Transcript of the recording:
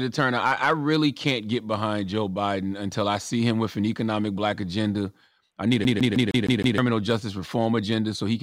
Turner, I, I, really can't get behind Joe Biden until I see him with an economic black agenda. I need a criminal justice reform agenda so he